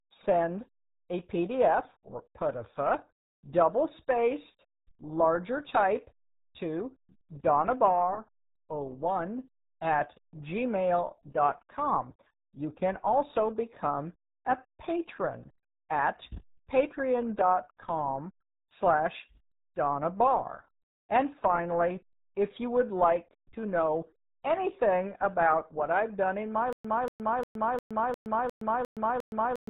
send a PDF or PDF, double spaced, larger type to donnabarr01 at gmail.com. You can also become a patron at patreon.com slash Donna Barr. And finally, if you would like to know anything about what I've done in my